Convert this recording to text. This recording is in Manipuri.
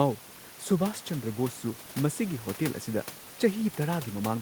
ꯋꯥꯎ! ꯁꯨꯕꯥꯁ ꯆꯟꯗ꯭ꯔ ꯕꯣꯁꯁꯨ ꯃꯁꯤꯒꯤ ꯍꯣꯇꯦꯜ ꯑꯁꯤꯗ ꯆꯍꯤ ꯱꯰ꯒꯤ ꯃꯃꯥꯡꯗ